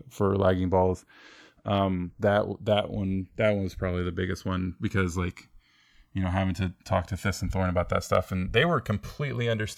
for lagging balls um that that one that one was probably the biggest one because like you know, having to talk to Thiss and Thorn about that stuff, and they were completely